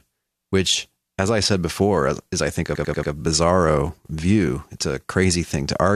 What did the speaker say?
which, as I said before, is I think a bizarro view. It's a crazy thing to